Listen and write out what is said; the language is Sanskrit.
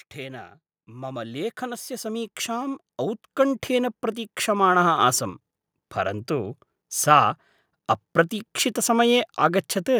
वरिष्ठेन मम लेखनस्य समीक्षाम् औत्कण्ठ्येन प्रतीक्षमाणः आसं, परन्तु सा अप्रतीक्षितसमये आगच्छत्।